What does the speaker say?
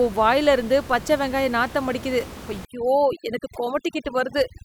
உன் வாயில இருந்து பச்ச வெங்காய நாத்தம் அடிக்குது, ஐயோ எனக்குக் குமட்டிகிட்டு வருது